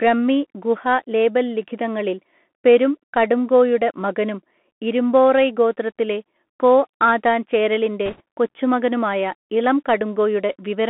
ബ്രഹ്മി ഗുഹ ലേബൽ ലിഖിതങ്ങളിൽ പെരും കടുംഗോയുടെ മകനും ഇരുമ്പോറൈ ഗോത്രത്തിലെ കോ ആതാൻ ചേരലിന്റെ കൊച്ചുമകനുമായ ഇളം കടുംഗോയുടെ വിവരണം